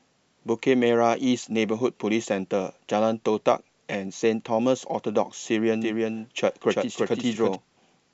Bukit Merah East Neighbourhood Police Centre Jalan Todak and Saint Thomas Orthodox Syrian Cathedral